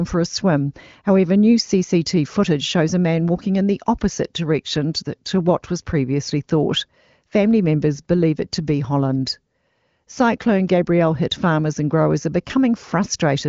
for a swim. However, new CCT footage shows a man walking in the opposite direction to, the, to what was previously thought. Family members believe it to be Holland. Cyclone Gabrielle hit farmers and growers are becoming frustrated